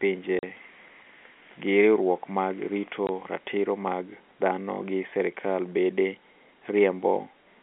pinje gi riwruoge mag rito ratiro mag dhano gi serikal bede riembo